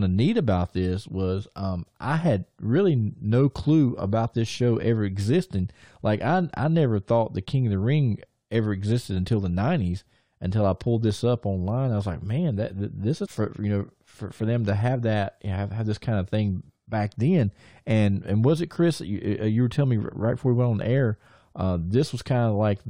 of neat about this was um, I had really no clue about this show ever existing. Like I I never thought the King of the Ring ever existed until the '90s. Until I pulled this up online, I was like, man, that th- this is for you know, for, for them to have that, you know, have have this kind of thing back then. And and was it Chris that you, uh, you were telling me right before we went on air? Uh, this was kind of like